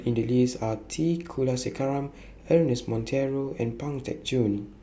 in The list Are T Kulasekaram Ernest Monteiro and Pang Teck Joon